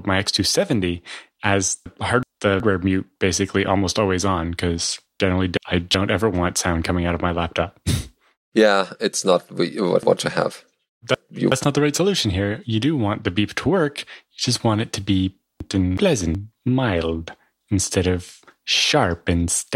my X270, has the hardware mute basically almost always on because I generally don't ever want sound coming out of my laptop. yeah, it's not what you want to have. That's not the right solution here. You do want the beep to work, you just want it to be pleasant and mild instead of sharp and